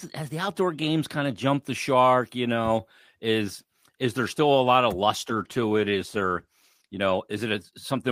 as the outdoor games kind of jumped the shark? You know, is is there still a lot of luster to it? Is there you know, is it a, something